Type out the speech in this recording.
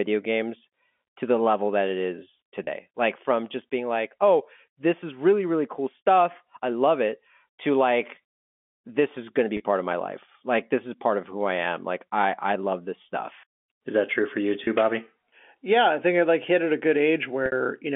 video games to the level that it is today. Like from just being like, oh, this is really really cool stuff. I love it. To like, this is going to be part of my life. Like this is part of who I am. Like I I love this stuff. Is that true for you too, Bobby? Yeah, I think I like hit at a good age where you